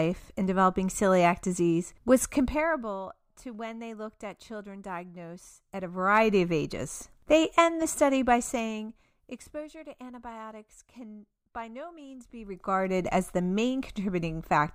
life and developing celiac disease was comparable to when they looked at children diagnosed at a variety of ages. They end the study by saying exposure to antibiotics can by no means be regarded as the main contributing factor